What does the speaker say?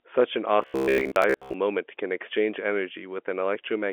Such an oscillating dipole moment can exchange energy with an electromagnetic